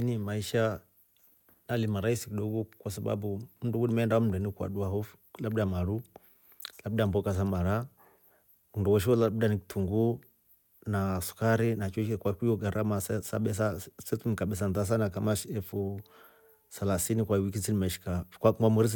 maisha alimarahisi kidogo kwasababu mndu wemeenda hoo mndeni ukadua oh labda maru labda mboka sa mara, nndo we shoola labda ni kitunguu na sukari na kwahiyo gharama sa sa sabesa se tumika besa ndha sana kama shilingi elfu selasini kwa wiki simmeshikaaa, kwa mweeri si